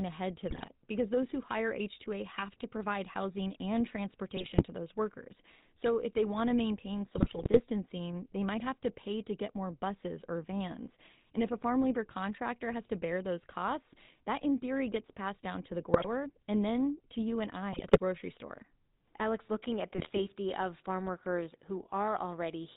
ahead to that because those who hire H2A have to provide housing and transportation to those workers. So if they want to maintain social distancing, they might have to pay to get more buses or vans. And if a farm labor contractor has to bear those costs, that in theory gets passed down to the grower and then to you and I at the grocery store. Alex, looking at the safety of farm workers who are already